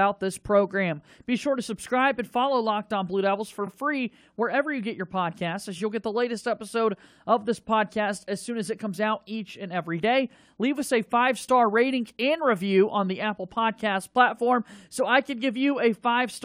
about this program. Be sure to subscribe and follow Locked On Blue Devils for free wherever you get your podcasts as you'll get the latest episode episode of this podcast as soon as it comes out each and every day. Leave us a five star rating and review on the Apple Podcast platform so I can give you a five